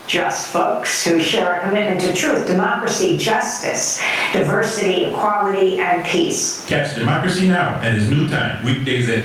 just folks who share a commitment to truth, democracy, justice, diversity, equality, and peace. Catch Democracy Now! at his new time, weekdays at